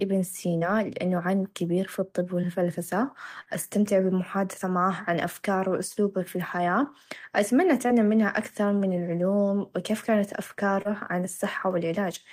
إبن سينا لأنه عالم كبير في الطب و الفلسفه أستمتع بالمحادثه معاه عن أفكاره و أسلوبه في الحياه أتمنى أتعلم منه أكثر من العلوم و كيف كانت أفكاره عن الصحه و العلاچ